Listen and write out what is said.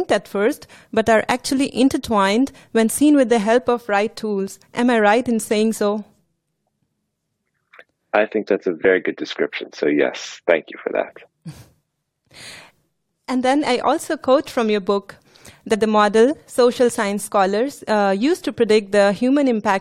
at first, but are actually intertwined when seen with the help of right tools. Am I right in saying so? I think that's a very good description. So, yes, thank you for that. And then I also quote from your book that the model social science scholars uh, used to predict the human impact